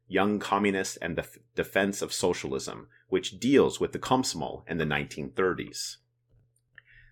Young Communists and the F- Defense of Socialism, which deals with the Komsomol and the 1930s.